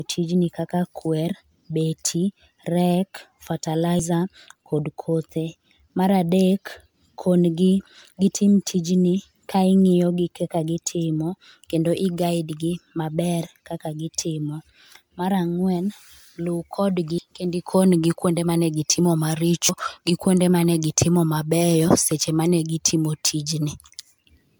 tijni kaka kwer, beti ,rek, fertilizer kod kothe. Mar adek kon gi gitim tijni ka ing'iyo gi kaka gitimo kendo i guide gi maebr kaka gitimo. Mar ang'wen luu kodgi kendi kon gi kuonde mane gitimo maricho gi kuonde mane gitimo mabeyo seche mane gitimo tijni.